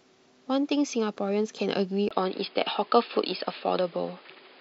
one thing Singaporeans can agree on is that hawker food is affordable